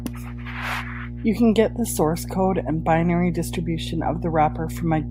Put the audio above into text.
You can get the source code and binary distribution of the wrapper from my